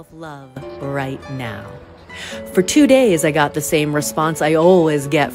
love right now? For two days, I got the same response I always get